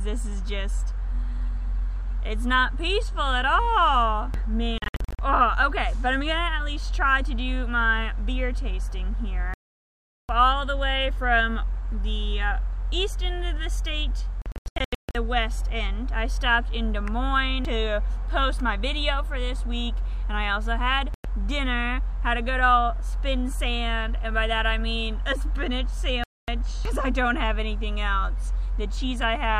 this is just, it's not peaceful at all. Man, oh, okay, but I'm gonna at least try to do my beer tasting here. all the way from the uh, east end of the state to the West End. I stopped in Des Moines to post my video for this week and I also had dinner, had a good old spin sand and by that I mean a spinach sandwich because I don't have anything else. The cheese I have